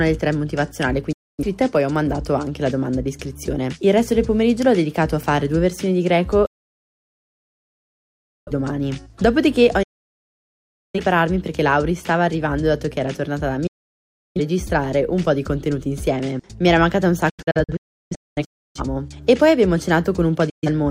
lettera motivazionale, quindi scritta e poi ho mandato anche la domanda di iscrizione. Il resto del pomeriggio l'ho dedicato a fare due versioni di greco domani. Dopodiché ho prepararmi perché Lauri stava arrivando dato che era tornata da registrare un po' di contenuti insieme. Mi era mancata un sacco, era da due settimane che non ci ci vedevamo. E poi abbiamo cenato con un po' di salmone,